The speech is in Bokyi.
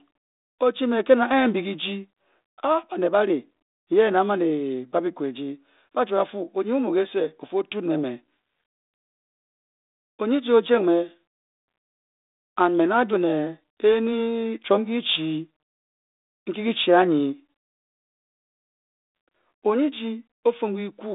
ochink we pena a ba'nel ba buka ji banel mbe ba nwa le ba je ba pu bonnemci mu gese ofu jung ah. oye ji mu kese and oye ji ofem pe ku